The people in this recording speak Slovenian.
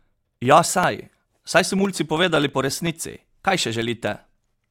Ja saj, saj so mulci povedali po resnici, kaj še želite?